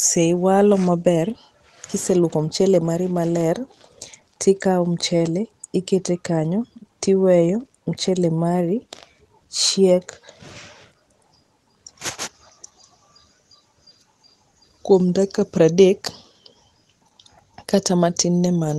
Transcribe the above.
osewalo maber kiseluoko mchele mari maler, tikao mchele, tikete kanyo tiweyo mchele mari chiek kuom dakika pradek, kata matin ne mano.